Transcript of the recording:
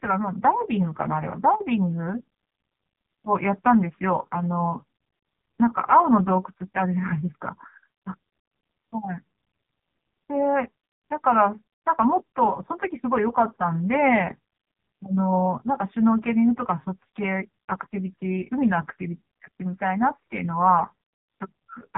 というか、まあダイビングかな、あれは。ダイビングをやったんですよ。あの、なんか青の洞窟ってあるじゃないですか。あはい。で、だから、なんかもっと、その時すごい良かったんで、あの、なんかシュノーケリングとかそっち系アクティビティ、海のアクティビティやってみたいなっていうのは、ちょっと